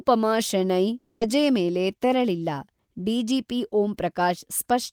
ಅನುಪಮಾ ಶೆಣೈ ರಜೆ ಮೇಲೆ ತೆರಳಿಲ್ಲ: ಡಿಜಿಪಿ ಓಂಪ್ರಕಾಶ್ ಸ್ಪಷ್ಟನೆ.